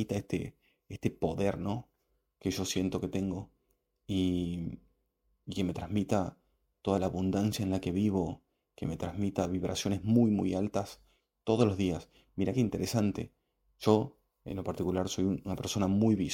este, este poder, ¿no? Que yo siento que tengo. Y, y que me transmita toda la abundancia en la que vivo, que me transmita vibraciones muy, muy altas todos los días. Mira qué interesante. Yo, en lo particular, soy una persona muy